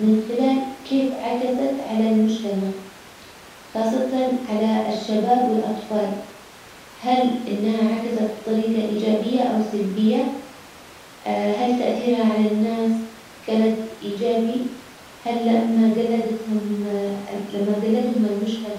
من خلال كيف عكست على المجتمع? خاصة على الشباب والاطفال. هل انها عكست بطريقة ايجابية او سلبية? هل تأثيرها على الناس? كانت ايجابي? هل لما جلدتهم لما جلدهم المجتمع?